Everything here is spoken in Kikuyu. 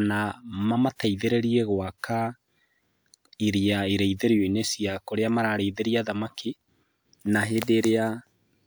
kana mamateithĩrĩrie gwaka iria irĩithĩrioinĩ cia kũrĩa mararĩithĩria thamaki, na hĩndĩ ĩrĩa